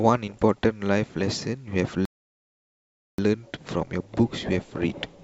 one important life lesson from the books you have read